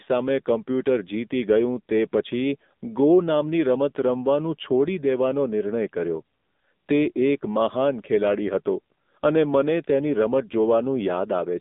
સામે કોમ્પ્યુટર જીતી ગયું તે પછી "ગો" નામની રમત રમવાનું છોડી દેવાનો નિર્ણય કર્યો. તે એક મહાન ખેલાડી હતો અને મને તેની રમત જોવાનું યાદ આવે